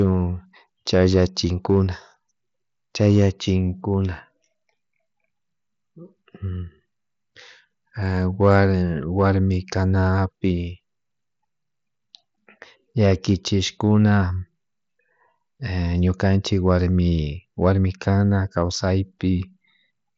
challachikuna chayachinkuna warmikanapi yakichishkuna ñukachik warmi warmikana kawsaypi